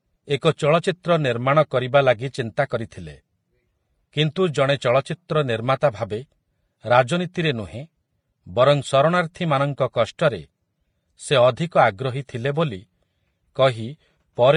ଏକ ଚଳଚ୍ଚିତ୍ର ନିର୍ମାଣ କରିବା ଲାଗି ଚିନ୍ତା କରିଥିଲେ, କିନ୍ତୁ ଜଣେ ଚଳଚ୍ଚିତ୍ର ନିର୍ମାତା ଭାବେ ରାଜନୀତିରେ ନୁହେଁ ବରଂ ଶରଣାର୍ଥୀମାନଙ୍କ କଷ୍ଟରେ ସେ ଅଧିକ ଆଗ୍ରହୀ ଥିଲେ ବୋଲି କହି ପରେ